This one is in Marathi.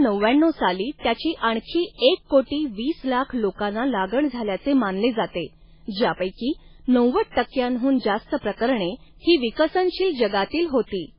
नवव्याण्णऊ साली त्याची आणखी एक कोटी वीस लाख लोकांना लागण झाल्याचे मानले जाते, ज्यापैकी नव्वद टक्क्यांहून जास्त प्रकरणे ही विकसनशील जगातील होती.